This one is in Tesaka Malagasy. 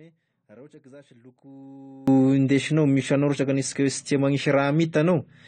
hindesignao misy anao resaky hanesika hoe sy tià magnisy raha minty anao,